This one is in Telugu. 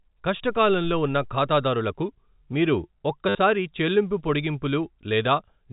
కష్టకాలంలో ఉన్న ఖాతదారులకు మీరు ఒక్కసారి చెల్లింపు పొడిగింపులు లేదా